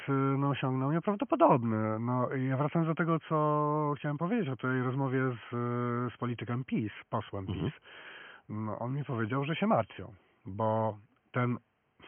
y, no, osiągnął nieprawdopodobny. No, ja wracając do tego, co chciałem powiedzieć o tej rozmowie z y, z politykiem PiS, posłem mhm. PiS, no, on mi powiedział, że się martwią, bo ten